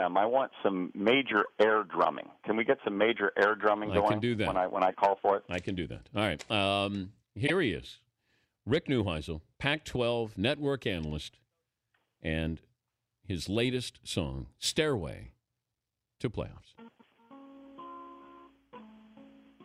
them. I want some major air drumming. Can we get some major air drumming I going? I can do that. When I, when I call for it? I can do that. All right. Um, here he is. Rick Neuheisel, Pac 12 network analyst, and his latest song, Stairway to Playoffs.